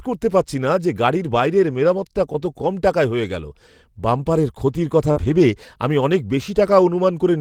করতে পারছি না যে গাড়ির বাইরের মেরামতটা কত কম টাকায় হয়ে গেল! বাম্পারের ক্ষতির কথা ভেবে আমি অনেক বেশি টাকা অনুমান করে